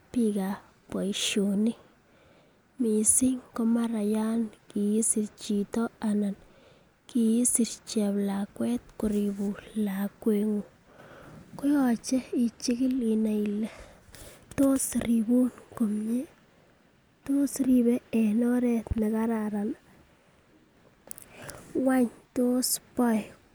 biikab boisionik mising komara yan kiisir chito anan kiisir cheplakwet koribun lakweng'ung. Koyoche ichikil inae ile tos ribun komie? Tos ribe en oret ne karan ii? Wany tos boe